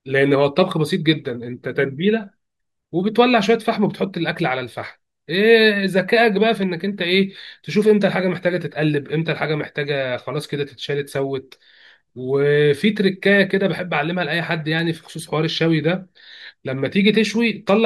لان هو الطبخ بسيط جدا انت تتبيله وبتولع شويه فحم وبتحط الاكل على الفحم ايه ذكائك بقى في انك انت ايه تشوف امتى الحاجه محتاجه تتقلب امتى الحاجه محتاجه خلاص كده تتشال اتسوت وفي تركايه كده بحب اعلمها لاي حد يعني في خصوص حوار الشوي ده لما تيجي تشوي طلع